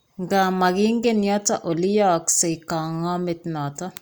Nkaa, making'een yooto ole yaakse kang'ameet noton.